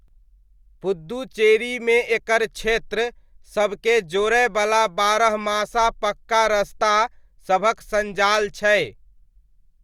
पुद्दुचेरीमे एकर क्षेत्र सबके जोड़यवला बारहमासा पक्का रस्ता सभक सञ्जाल छै।